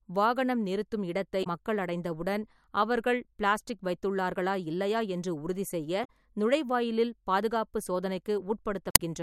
வாகனம் நிறுத்தும் இடத்தை மக்கள் அடைந்தவுடன், அவர்கள் பிளாஸ்டிக் வைத்துள்ளார்களா இல்லையா என்று உறுதிசெய்ய நுழைவாயிலில் பாதுகாப்புச் சோதனைக்கு உட்படுத்தப்படுகின்றனர்.